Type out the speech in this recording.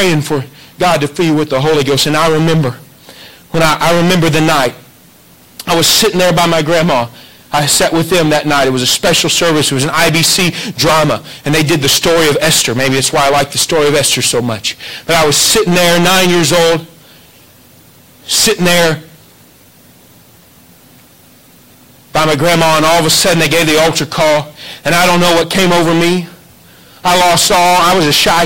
praying for God to fill you with the Holy Ghost. And I remember when I, I remember the night. I was sitting there by my grandma. I sat with them that night. It was a special service. It was an IBC drama, and they did the story of Esther. Maybe it's why I like the story of Esther so much. But I was sitting there, nine years old, sitting there by my grandma, and all of a sudden they gave the altar call, and I don't know what came over me. I lost all, I was a shy